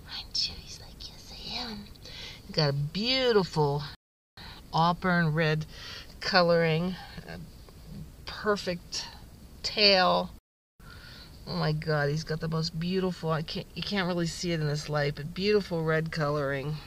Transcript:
you he's like yes I am he's got a beautiful auburn red coloring. Perfect tail. Oh my god, he's got the most beautiful, I can't, you can't really see it in this light, but beautiful red coloring.